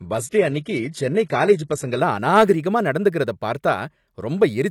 bus day அன்னிக்கு Chennai college பசங்கல்லாம் அநாகரிகமா நடந்துக்கறத பார்த்தா ரொம்ப